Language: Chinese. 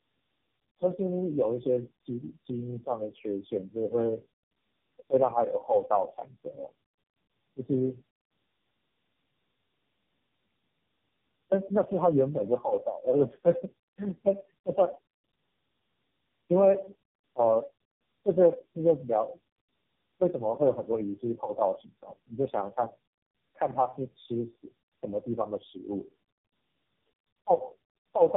它就是有一些基基因上的缺陷，所以会会让它有厚道产生啊。就是那那是它原本就厚道，那个 那那它因为呃，这就这就聊为什么会有很多鱼是后到的形状？你就想想看，看它是吃什什么地方的食物。后后